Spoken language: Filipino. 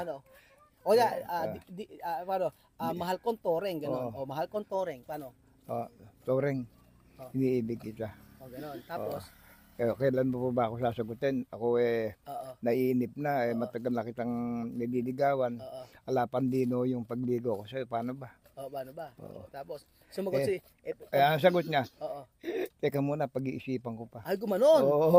paano? O ya, uh, di, di, uh, paano, uh, mahal kong toreng, gano'n. O mahal kong toreng, paano? Oh, toreng. Oh. Iniibig kita. O gano'n. Tapos? Oh. Eh, kailan mo po ba ako sasagutin? Ako eh, Uh-oh. naiinip na, eh, Uh-oh. matagal na kitang nililigawan. Uh-oh. Alapan dino yung pagligo ko sa'yo, paano ba? O, oh, paano ba? Oo. Tapos, sumagot eh, si... Eh, eh, ang sagot niya, Oo. teka muna, pag-iisipan ko pa. Ay, gumanon! Oo.